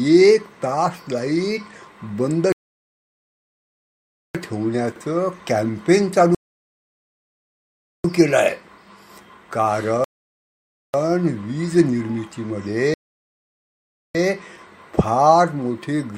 एक तास लाईट बंद ठेवण्याचं कॅम्पेन चालू केलं आहे कारण वीज निर्मितीमध्ये फार मोठे